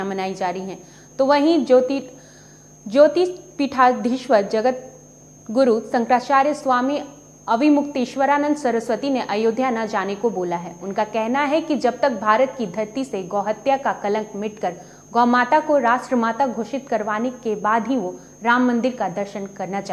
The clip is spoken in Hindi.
मनाई जा रही हैं तो वहीं ज्योति ज्योति पीठाधीश्वर जगत गुरु शंकराचार्य स्वामी अविमुक्तेश्वरानंद सरस्वती ने अयोध्या न जाने को बोला है उनका कहना है कि जब तक भारत की धरती से गौहत्या का कलंक मिटकर गौमाता को राष्ट्रमाता घोषित करवाने के बाद ही वो राम मंदिर का दर्शन करना